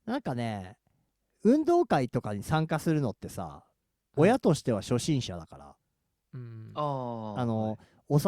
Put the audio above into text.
ー、なんかね運動会とかに参加するのってさ親としては初心者だから、うん、あの、はい、お作